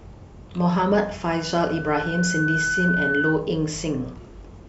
Muhammad Faishal Ibrahim Cindy SIM and Low Ing Sing